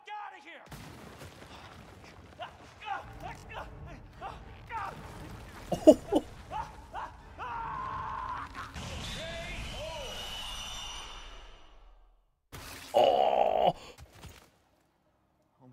out of here! Oh.